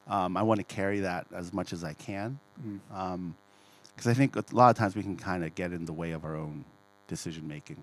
Um, I want to carry that as much as I can. mm Um, because I think a lot of times we can kind of get in the way of our own decision making.